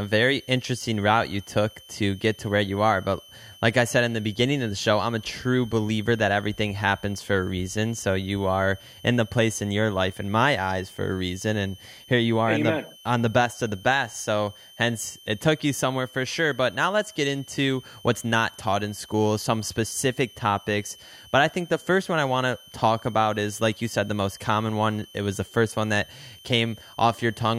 a very interesting route you took to get to where you are. But like I said in the beginning of the show, I'm a true believer that everything happens for a reason. So you are in the place in your life, in my eyes, for a reason. And here you are the, on the best of the best. So hence, it took you somewhere for sure. But now let's get into what's not taught in school, some specific topics. But I think the first one I want to talk about is, like you said, the most common one. It was the first one that came off your tongue